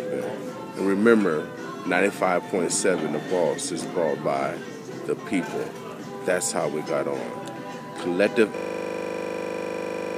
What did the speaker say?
And remember, 95.7, the boss is brought by the people. That's how we got on. Collective